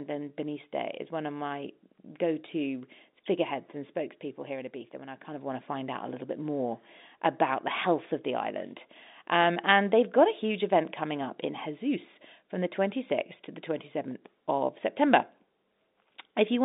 Beniste is one of my go to figureheads and spokespeople here in Ibiza when I kind of want to find out a little bit more about the health of the island. Um, and they've got a huge event coming up in Jesus from the 26th to the 27th of September. If you